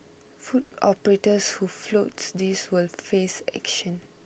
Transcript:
food operators who flouts this will face action